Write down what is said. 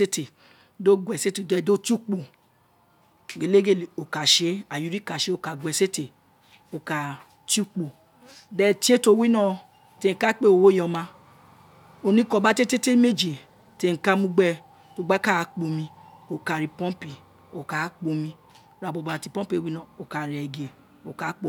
gin do gue esete then di o te ukpo gheleghele o ka se ayiri ka se o ka gue esete ka te ukpo then tie ti o wino he mi ka kpe oghoyeoma one koma tie tie meji ti emi ka mu gbēē ogba ka kpan omi oka re pomp okara kpan omi ira bọbọ ti pomp ee wino o ka re ege o